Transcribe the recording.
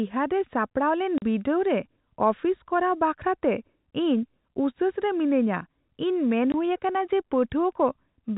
ᱵᱤᱦᱟᱨ ᱨᱮ ᱥᱟᱯᱲᱟᱣ ᱞᱮᱱ ᱵᱤᱰᱟᱹᱣ ᱨᱮ ᱚᱯᱷᱤᱥ ᱠᱚᱨᱟᱣ ᱵᱮᱠᱷᱨᱟᱛᱮ ᱤᱧ ᱩᱥᱟᱹᱥ ᱨᱮ ᱢᱤᱱᱟᱹᱧᱟ ᱾ ᱤᱧ ᱢᱮᱱ ᱦᱩᱭ ᱟᱠᱟᱱᱟ ᱡᱮ ᱯᱟᱹᱴᱷᱩᱣᱟᱹ ᱠᱚ